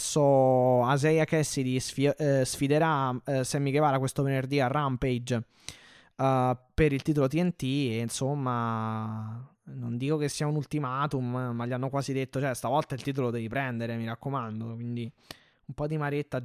Adesso Aseia Cassidy sfi- eh, sfiderà eh, Sammy Guevara questo venerdì a Rampage eh, per il titolo TNT e insomma non dico che sia un ultimatum, ma gli hanno quasi detto, cioè stavolta il titolo devi prendere, mi raccomando, quindi un po' di maretta